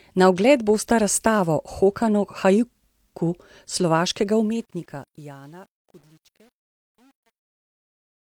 Na ogled bosta razstava Hoka No Haiku slovaškega umetnika Jana Kudličke in postavitev